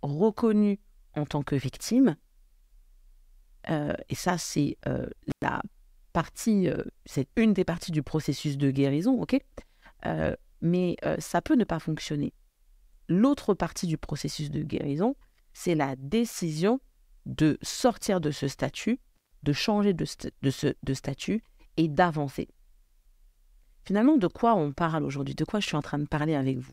reconnu en tant que victime, euh, et ça c'est euh, la euh, c'est une des parties du processus de guérison, ok euh, Mais euh, ça peut ne pas fonctionner. L'autre partie du processus de guérison, c'est la décision de sortir de ce statut, de changer de, de statut et d'avancer. Finalement, de quoi on parle aujourd'hui De quoi je suis en train de parler avec vous